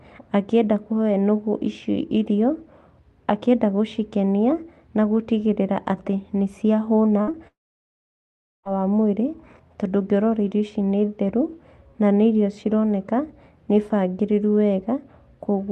akĩenda kũhe nũgũ ici irio, akĩenda gũcikenia nagũtigĩrĩra atĩ nĩ ciahũna wa mwĩrĩ, tondũ ũngĩrora irio ici nĩ theru, na nĩ irio cironeka nĩ bangĩrĩru wega, ũguo